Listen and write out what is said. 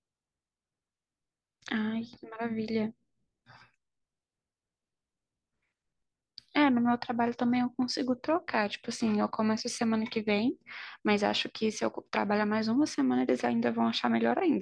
Ai, que maravilha. É, no meu trabalho também eu consigo trocar. Tipo assim, eu começo semana que vem, mas acho que se eu co- trabalhar mais uma semana, eles ainda vão achar melhor